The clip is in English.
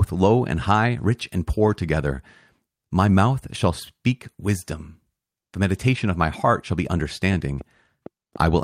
low and high, rich and poor together. My mouth shall speak wisdom. The meditation of my heart shall be understanding. I will incline